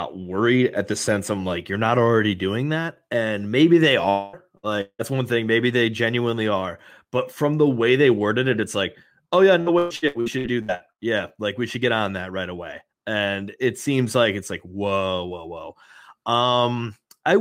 worried at the sense I'm like, you're not already doing that, and maybe they are. Like that's one thing. Maybe they genuinely are. But from the way they worded it, it's like, oh yeah, no wait, shit, we should do that. Yeah, like we should get on that right away and it seems like it's like whoa, whoa, whoa. Um, I